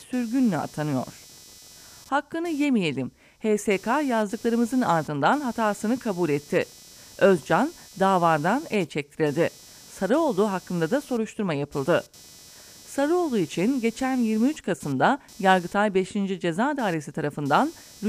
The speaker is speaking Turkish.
sürgünle atanıyor hakkını yemeyelim. HSK yazdıklarımızın ardından hatasını kabul etti. Özcan davadan el çektirildi. Sarıoğlu hakkında da soruşturma yapıldı. Sarıoğlu için geçen 23 Kasım'da Yargıtay 5. Ceza Dairesi tarafından